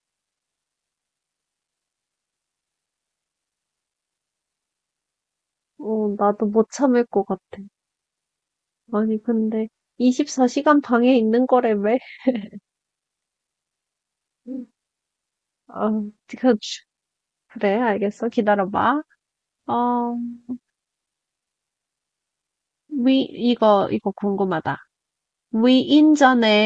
어, 나도 못 참을 것 같아. 아니, 근데 24시간 방에 있는 거라며? 아, 그, 그래, 알겠어. 기다려봐. 어, 위, 이거, 이거 궁금하다. 위인전에